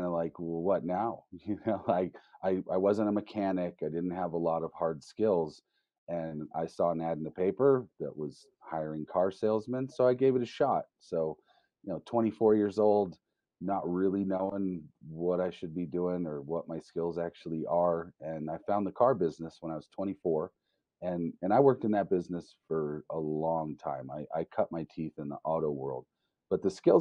of like, well, what now? You know, like I, I wasn't a mechanic. I didn't have a lot of hard skills. And I saw an ad in the paper that was hiring car salesmen. So I gave it a shot. So, you know, 24 years old, not really knowing what I should be doing or what my skills actually are. And I found the car business when I was 24 and and I worked in that business for a long time. I, I cut my teeth in the auto world, but the skills